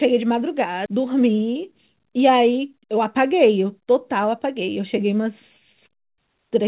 cheguei de madrugada, dormi, e aí eu apaguei, eu total apaguei. Eu cheguei umas três